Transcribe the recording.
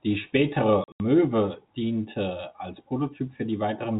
Die spätere "Möwe" diente als Prototyp für die weiteren